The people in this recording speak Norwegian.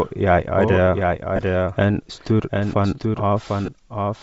Og jeg er en stor fan av